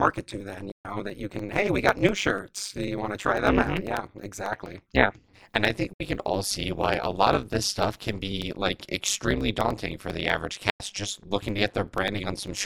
market to. Then you know that you can. Hey, we got new shirts. Do you want to try them mm-hmm. out? Yeah, exactly. Yeah, and I think we can all see why a lot of this stuff can be like extremely daunting for the average cast just looking to get their branding on some